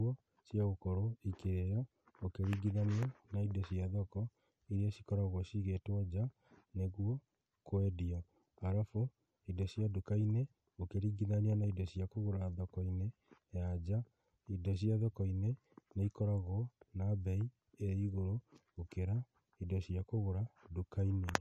cigũkorwo cikĩrĩo, ũkĩringithania na indo cia thoko, iria cikoragwo ciigĩtwo nja nĩguo kwendio. Halafu indo cia nduka-inĩ ũkĩringithania na indo cia kũgũra thoko-inĩ ya nja, indo cia thoko-inĩ nĩ ikoragwo na mbei ĩ igũrũ gũkĩra indo cia kũgũra nduka-inĩ.